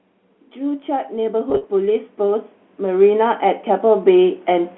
Joo Chiat Neighbourhood Police Post Marina at Keppel Bay and